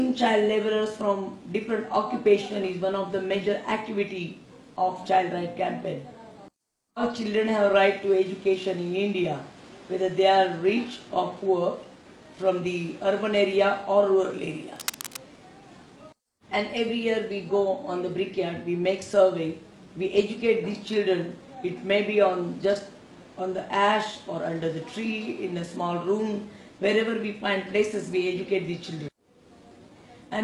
child laborers from different occupation is one of the major activity of Child Right Campaign. All children have a right to education in India, whether they are rich or poor, from the urban area or rural areas. And every year we go on the brickyard, we make survey, we educate these children. It may be on just on the ash or under the tree, in a small room, wherever we find places, we educate these children. And